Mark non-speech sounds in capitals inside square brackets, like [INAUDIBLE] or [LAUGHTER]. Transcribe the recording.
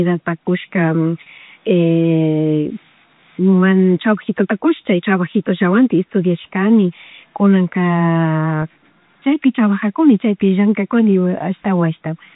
kushka [HESITATION] trabajituta kush chay trabajitullawantik estudiashkannikunanka [HESITATION] chaypi trabajakuni chaypi llankakuni ashtawan, ashtawan